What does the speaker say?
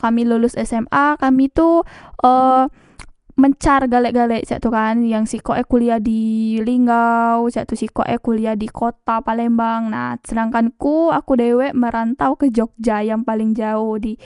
kami lolos sma kami tu e mencar galek galek cak tu kan yang sikok e kuliah di linggau cak tu sikok e kuliah di kota palembang nah sedangkan ku aku dewek merantau ke jogja yang paleng jauh di